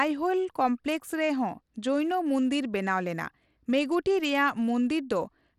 ᱟᱭᱦᱳᱞ complex ᱨᱮᱦᱚᱸ ᱡᱳᱭᱱᱚ ᱢᱩᱱᱫᱤᱨ ᱵᱮᱱᱟᱣ ᱞᱮᱱᱟ, ᱢᱮᱜᱩᱴᱤ ᱨᱮᱭᱟᱜ ᱢᱩᱱᱫᱤᱨ ᱫᱚ